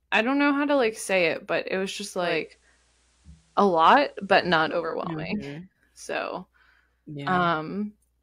I don't know how to like say it, but it was just like a lot, but not overwhelming. Mm-hmm. So yeah. um